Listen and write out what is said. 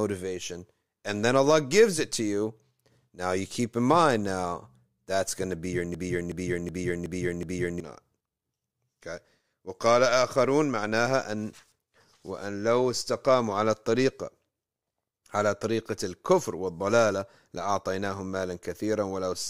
motivation, and then Allah gives it to you, now you keep in mind now that's going to be your new not? Okay. وقال آخرون معناها أن وأن لو استقاموا على الطريقة على طريقة الكفر والضلالة لأعطيناهم مالا كثيرا ولو